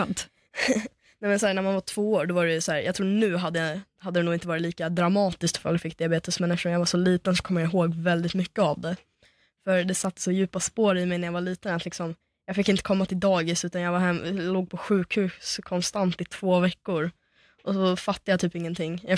skönt. Nej, men så här, när man var två år, då var det så här, jag tror nu hade, hade det nog inte varit lika dramatiskt ifall jag fick diabetes, men eftersom jag var så liten så kommer jag ihåg väldigt mycket av det. För det satte så djupa spår i mig när jag var liten att liksom, jag fick inte komma till dagis utan jag var hem, låg på sjukhus konstant i två veckor. Och så fattade jag typ ingenting. Jag